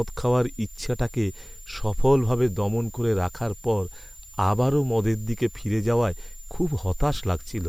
খাওয়ার ইচ্ছাটাকে সফলভাবে দমন করে রাখার পর আবারও মদের দিকে ফিরে যাওয়ায় খুব হতাশ লাগছিল।